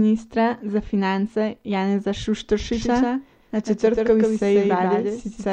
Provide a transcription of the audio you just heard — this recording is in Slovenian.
Ministra za finance Janeza Šušteršiča na četrtkovi seji vlade sicer